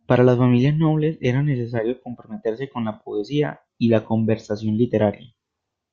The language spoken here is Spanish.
Para las familias nobles era necesario comprometerse con la poesía y la conversación literaria.